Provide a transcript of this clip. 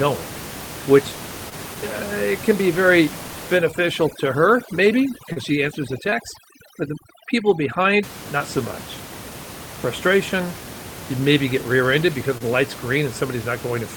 going, which uh, it can be very beneficial to her, maybe, because she answers the text. For the people behind, not so much. Frustration, you maybe get rear ended because the light's green and somebody's not going in